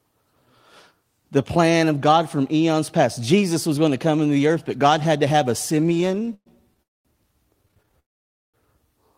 The plan of God from eons past. Jesus was going to come into the earth, but God had to have a Simeon